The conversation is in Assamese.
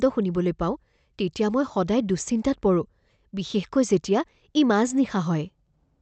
শুনিবলৈ পাওঁ তেতিয়া মই সদায় দুশ্চিন্তাত পৰোঁ, বিশেষকৈ যেতিয়া ই মাজনিশা হয়।